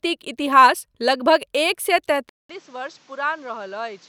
इतिहास लगभग एक सए तैंतालिस वर्ष पुरान रहल अछि।